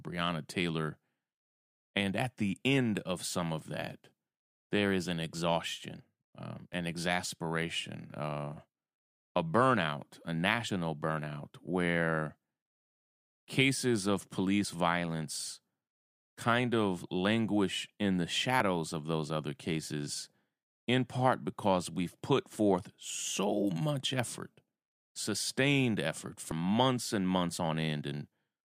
Breonna Taylor. And at the end of some of that, there is an exhaustion, um, an exasperation, uh, a burnout, a national burnout, where cases of police violence kind of languish in the shadows of those other cases in part because we've put forth so much effort, sustained effort for months and months on end. And